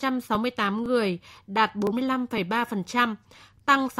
868 người, đạt 45,3%, tăng